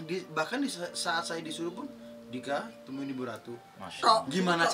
Di, bahkan di saat saya disuruh pun Dika temuin ibu ratu. Masya. Kok gimana nah,